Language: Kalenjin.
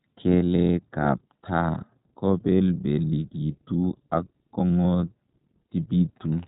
Kelekab taa kobelbelikitu ak "kong'otipitu ".